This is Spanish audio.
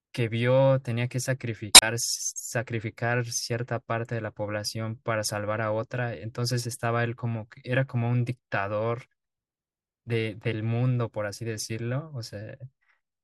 que vio tenía que sacrificar, sacrificar cierta parte de la población para salvar a otra, entonces estaba él como, que- era como un dictador de, del mundo, por así decirlo, o sea,